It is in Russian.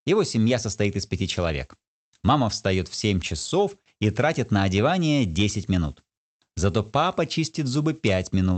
Его семья состоит из пяти человек. Мама встает в семь часов и тратит на одевание 10 минут. Зато папа чистит зубы 5 минут.